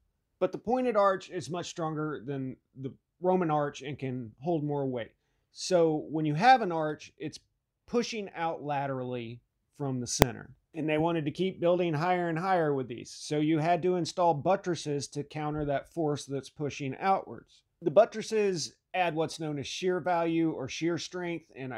But the pointed arch is much stronger than the Roman arch and can hold more weight. So when you have an arch, it's pushing out laterally from the center and they wanted to keep building higher and higher with these. So you had to install buttresses to counter that force that's pushing outwards. The buttresses add what's known as shear value or shear strength. And I